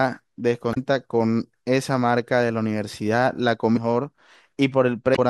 descontenta con esa marca de la universidad, la comida mejor y por el precio